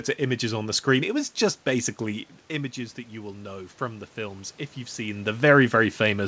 to images on the screen. It was just basically images that you will know from the films if you've seen the very, very famous,